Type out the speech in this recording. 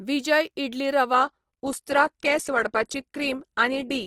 विजय इडली रवा, उस्त्रा केंस वाडपाची क्रीम आनी डी.